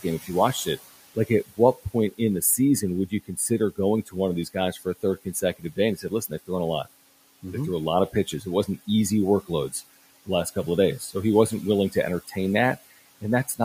game. If you watched it, like at what point in the season would you consider going to one of these guys for a third consecutive day? And he said, "Listen, they've thrown a lot. Mm-hmm. They threw a lot of pitches. It wasn't easy workloads the last couple of days, so he wasn't willing to entertain that." And that's